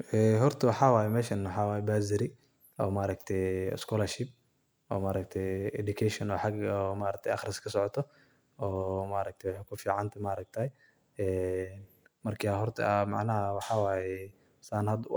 Hoorta maxwaye meshan, bursary oo maaragtay scorlership maaragtay Education xaga aqhariska kasocotoh, oo maaragtay fican ee marka horta macanaha maxawaye anika hada u